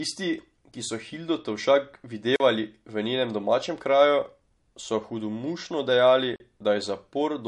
Tisti, ki so Hildo Tovšak videvali v njenem domačem kraju, so hudomušno dejali, da ji zapor